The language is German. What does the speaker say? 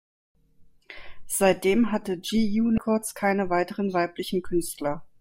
Seitdem hatte G-Unit Records keine weiteren weiblichen Künstler.